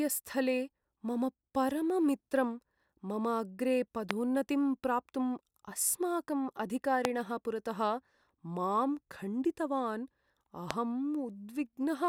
कार्यस्थले मम परममित्रं मम अग्रे पदोन्नतिं प्राप्तुम् अस्माकम् अधिकारिणः पुरतः मां खण्डितवान् अहम् उद्विग्नः